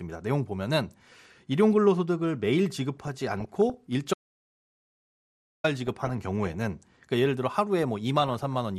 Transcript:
있습니다. 내용 보면은 일용근로소득을 매일 지급하지 않고 일정 일괄 지급하는 경우에는 그러니까 예를 들어 하루에 뭐 2만 원, 3만 원